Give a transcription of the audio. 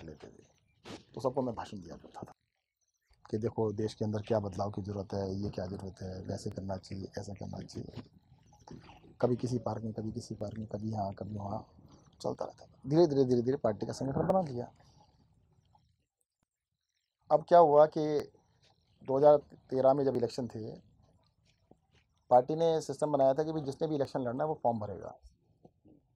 लेते थे तो सबको मैं भाषण दिया करता था कि देखो देश के अंदर क्या बदलाव की ज़रूरत है ये क्या ज़रूरत है वैसे करना चाहिए ऐसा करना चाहिए कभी किसी पार्क में कभी किसी पार्क में कभी यहाँ कभी वहाँ चलता रहता धीरे धीरे धीरे धीरे पार्टी का संगठन बना लिया अब क्या हुआ कि 2013 में जब इलेक्शन थे पार्टी ने सिस्टम बनाया था कि भी जिसने भी इलेक्शन लड़ना है वो फॉर्म भरेगा